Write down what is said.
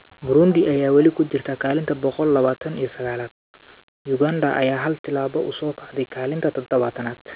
Burundi ayaa weli ku jirta kaalinta boqol labatan iyo sagalaad, Uganda ayaa hal tilaabo u soo kacday kaalinta tadabatanaad.